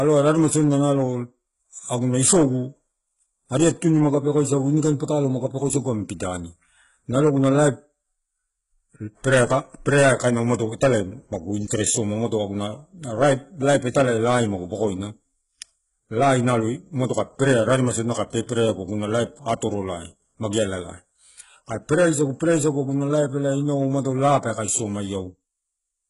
Aloai rarema sodiua na aguna isogu, ariattuni maguka pekoisogu innikain patolo maguuka pekoisigu amini pidaniai. Nago aguna laip prayyer ta prayer kaina umado italia aguu interestsoma, umado aguna raip, laip italia laai magu bokoina, laai nalo umado kai prayer rarema sodina kae, pe prayer eguua laip atorolaia, mageala lai. Kae prayer somaiau.